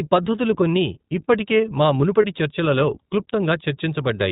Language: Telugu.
పద్ధతులు కొన్ని ఇప్పటికే మా మునుపటి చర్చలలో క్లుప్తంగా చర్చించబడ్డాయి.